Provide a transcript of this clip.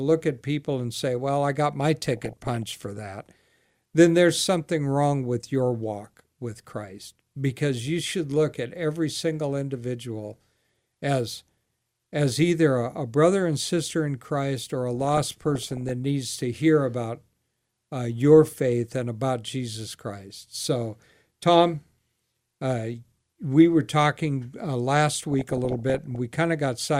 look at people and say, well, I got my ticket punched for that, then there's something wrong with your walk with Christ because you should look at every single individual as as either a, a brother and sister in Christ or a lost person that needs to hear about uh, your faith and about Jesus Christ. So, Tom, uh, we were talking uh, last week a little bit, and we kind of got